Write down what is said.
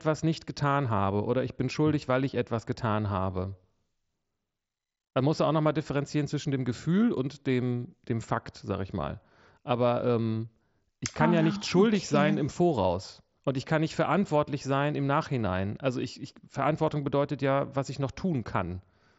etwas nicht getan habe oder ich bin schuldig, weil ich etwas getan habe. Man muss auch nochmal differenzieren zwischen dem Gefühl und dem, dem Fakt, sag ich mal. Aber ähm, ich kann ah, ja nicht schuldig okay. sein im Voraus. Und ich kann nicht verantwortlich sein im Nachhinein. Also ich, ich, Verantwortung bedeutet ja, was ich noch tun kann.